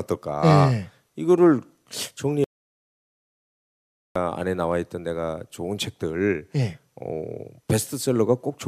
어떨까. 네. 이거를 정리해서 안에 나와 있던 내가 좋은 책들 네. 어, 베스트셀러가 꼭